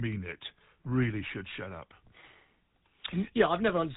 demean it, really should shut up. Yeah, I've never